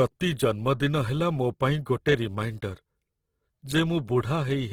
ପ୍ରତି ଜନ୍ମଦିନ ହେଲା ମୋ' ପାଇଁ ଗୋଟେ ରିମାଇଣ୍ଡର ଯେ ମୁଁ ବୁଢ଼ା ହେଇ